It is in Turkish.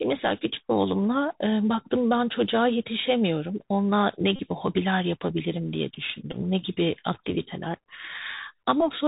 mesela küçük oğlumla e, baktım ben çocuğa yetişemiyorum. Onunla ne gibi hobiler yapabilirim diye düşündüm. Ne gibi aktiviteler. Ama